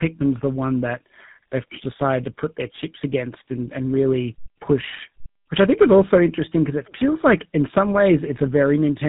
Pikmin's the one that they've decided to put their chips against and, and really push which I think is also interesting because it feels like in some ways it's a very Nintendo